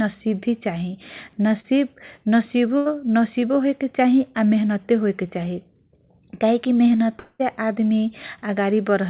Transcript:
नसीब चाही, नसीबो होयेके चाही न । मेम्मत्तो होके चाही । काहे कि मेहन्नत से आदमी अगाडी